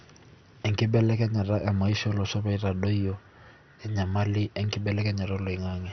enkibelekenyata emaisha olosho peitadoyio enyamali enkibelekenyata oloingange.